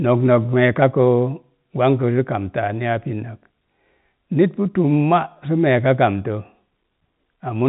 nok nok mee ka kə gwankə sə kanatə nia pin nak. Nit pu tumma sə meeka kamtə, a munən